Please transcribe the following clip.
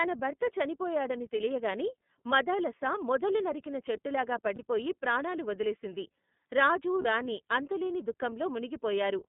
తన భర్త చనిపోయడని తెలియగానే, మదాలస మొదలు నరికిన చెట్టులాగా పడిపోయి ప్రాణాలు వదిలేసింది, రాజు రాణీ అంతులేని ధుఃఖంలో మునిగిపోయారు.